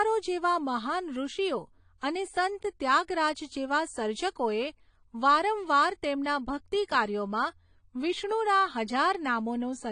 જેવા મહાન ૠષિઓ અને સંત ત્યાગરાજ જેવા સર્જકોએ વારંવાર તેમના ભક્તિ કાર્યોમાં વિષ્ણુના હજાર નામોનો